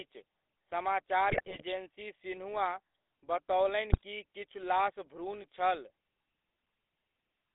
बीच, समाचार agency Xinhua बतओलनि कि किछु लाश भ्रूण छल।